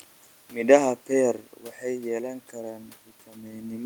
Midhaha pear waxay yeelan karaan fitamiinno